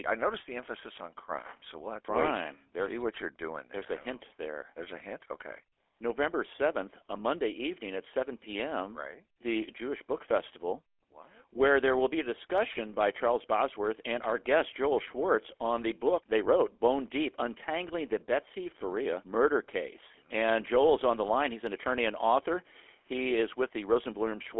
I noticed the emphasis on crime, so we'll have to crime. wait. There's, see what you're doing there. There's a hint there. There's a hint. Okay. November 7th, a Monday evening at 7 p.m., right. the Jewish Book Festival, what? where there will be a discussion by Charles Bosworth and our guest Joel Schwartz on the book they wrote, Bone Deep Untangling the Betsy Faria Murder Case. Mm-hmm. And Joel's on the line. He's an attorney and author. He is with the Rosenblum